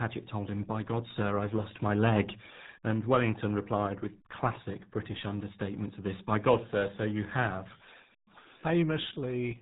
Paget told him, By God, sir, I've lost my leg. And Wellington replied with classic British understatement to this By God, sir, so you have. Famously,